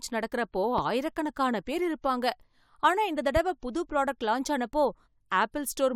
நடக்கிறப்போ ஆயிரக்கணக்கான பேர் இருப்பாங்க, ஆனால் இந்த தடவை புது புராடக்ட் லான்ச் அப்போ ஆப்பிள் ஸ்டோர்